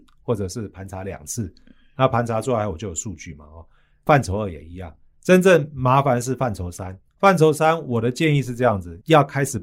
或者是盘查两次，那盘查出来我就有数据嘛，哦，范畴二也一样。真正麻烦是范畴三，范畴三我的建议是这样子：要开始